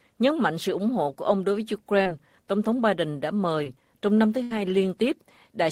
Nhấn mạnh sự ủng hộ của ông đối với Ukraine, Tổng thống Biden đã mời trong năm thứ hai liên tiếp đại